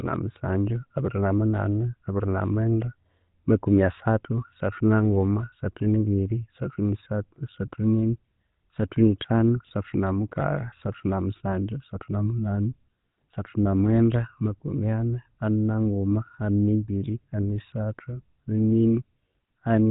na musangyu, abiri na munani, abiri na mwenda, makumi asathu, asathu na nguma, asathu ni biri, asathu ni sathu, asathu nini, asathu ni thanu, asathu na mukagha, asathu ni thanu, asathu na mukagha, asathu na musangyu, asathu na munani, asathu na mwenda, makumi ani, ani na nguma, ani ni biri, ani ni sathu, ani nini, ani